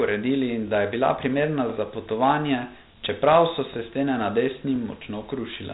uredili, da je bila primerna za potovanje, čeprav so se stene na desni močno krušile.